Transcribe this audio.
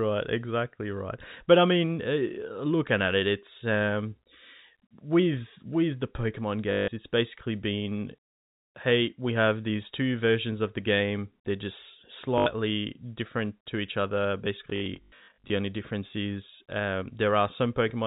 right. right. Exactly right. But I mean, uh, looking at it, it's um, with with the Pokemon games, it's basically been hey, we have these two versions of the game. They're just slightly different to each other. Basically, the only difference is um, there are some Pokemon